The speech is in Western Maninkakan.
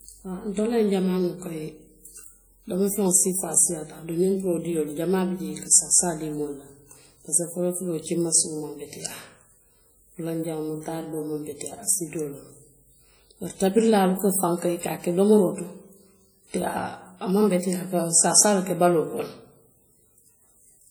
Ntelu la ñiŋ jamaanoo kayi domofeŋ siifaa siyaata aduŋ ñiŋ poroodiolu jamaa bi jee i ka saasaa dii moolu la le, pasiko foloo foloo, kimasio maŋ beteyaa fulanjaŋo mutaaridoo maŋ beteyaa asiidoo loŋ bari tabirilaalu ka fanka, ka a ke domoroo to teyi a maŋ beteyaa a ka saasaa le ke baloo kono.